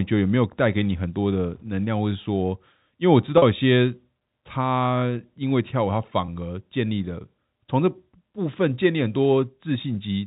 你觉得有没有带给你很多的能量，或是说，因为我知道有些他因为跳舞，他反而建立了从这部分建立很多自信及